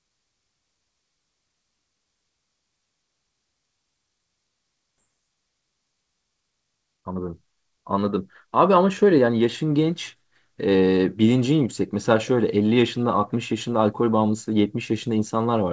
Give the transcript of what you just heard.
Anladım. Anladım. Abi ama şöyle yani yaşın genç, e, bilincin yüksek. Mesela şöyle 50 yaşında, 60 yaşında alkol bağımlısı, 70 yaşında insanlar var